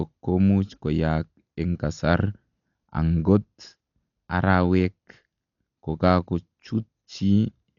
komuch koyaak eng kasaar angot arawek kokakochuut chii